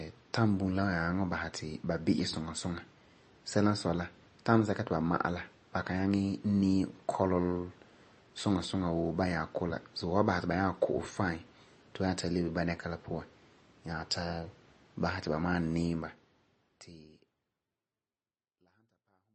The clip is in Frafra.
ti ba nyaa niim ba ti la san ta paɛ fu